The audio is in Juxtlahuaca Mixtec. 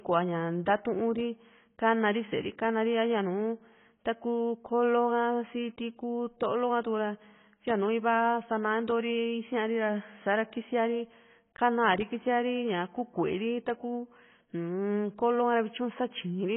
kua ña ntatu ri kana ri sée ri kana ri a yanu taku kólo ka si tiku t´lo ka tuku ra yaa nu iva sa´na intori isíari ra sa´ra kisíari kana ri kisiari kuu kué ri takuu kólo ka ra vityu sa tyiin ri